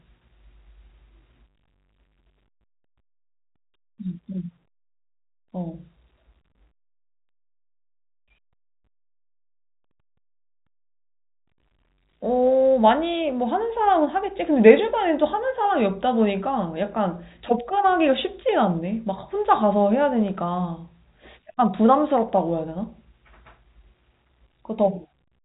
응, 응. 어. 어, 많이 뭐 하는 사람은 하겠지. 근데 내 주변에 또 하는 사람이 없다 보니까 약간 접근하기가 쉽지가 않네. 막 혼자 가서 해야 되니까 약간 부담스럽다고 해야 되나? 그렇다고.